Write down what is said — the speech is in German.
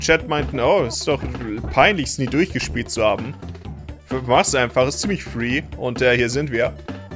Chat meinten, oh, ist doch peinlich, es nie durchgespielt zu haben. Mach's einfach, ist ziemlich free. Und äh, hier sind wir.